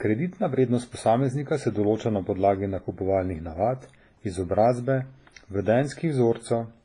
Kreditna vrednost posameznika se določa na podlagi nakupovalnih navad, izobrazbe, vedenjskih vzorcev ...